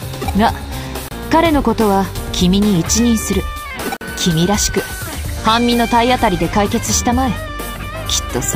いが彼のことは君に一任する君らしく半身の体当たりで解決したまえきっとそ